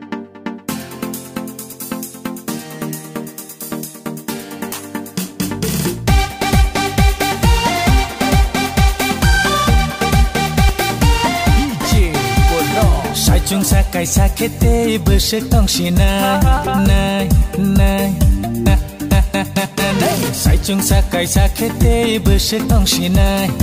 중사 가이사 캐테 버셔 덩시나 나이 나이 sai chung sa kai sa kete bơ sức tông xì nai